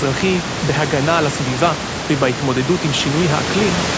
האזרחי בהגנה על הסביבה ובהתמודדות עם שינוי האקלים,